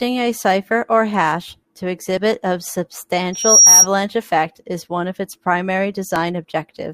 a cipher or hash to exhibit a substantial avalanche effect is one of its primary design objectives.